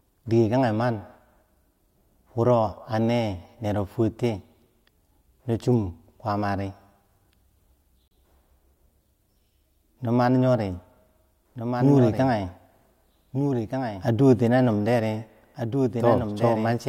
dike kange man na woro ane nero fwortiye, na chum kwaamari, no maniyo ri nure kanye adoti na numreh ri to cho ma